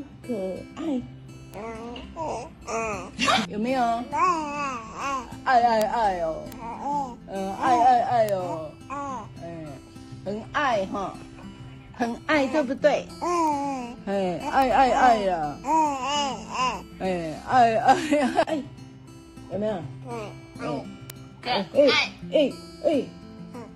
可爱，有没有？爱爱爱哦，嗯，爱爱爱哦，嗯，很爱哈，很爱对不对？哎爱爱哎哎哎呀，哎哎哎哎爱爱爱有没有？哎哎哎哎哎！